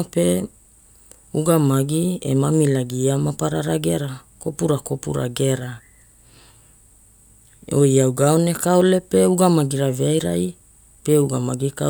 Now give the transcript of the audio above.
pe ugamagi e mamilagi ia maparara gera, kopura kopura gera. Oi au ga aonekaole pe ugamagira veairai pe ugamagi